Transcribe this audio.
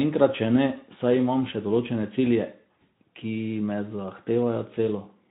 enkrat še ne, saj imam še določene cilje, ki me zahtevajo celo.